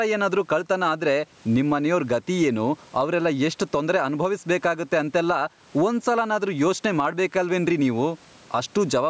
ಏನಾದ್ರೂ ಕಳ್ತನ ಆದ್ರೆ ನಿಮ್ಮನೆಯೋರ್ ಗತಿ ಏನು, ಅವ್ರೆಲ್ಲ ಎಷ್ಟ್ ತೊಂದ್ರೆ ಅನುಭವಿಸ್ಬೇಕಾಗತ್ತೆ ಅಂತೆಲ್ಲ ಒಂದ್ಸಲನಾದ್ರೂ ಯೋಚ್ನೆ ಮಾಡ್ಬೇಕಲ್ವೇನ್ರಿ ನೀವು, ಅಷ್ಟೂ